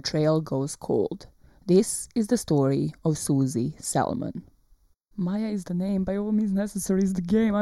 trail goes cold. This is the story of Susie Salmon. Maya is the name. By all means necessary is the game.